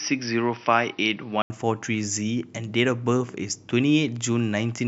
six zero five eight one four three Z and date of birth is twenty eight June nineteen